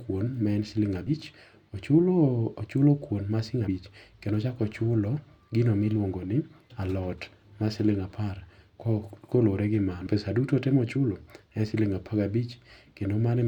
kuon ma en siling abich ochulo kuon ma siling abich kendo ochako ochulo gino miluongo ni alot mar siling apar kolure gi mano pesa duto te mochulo en siling apar gi abich kendo mano e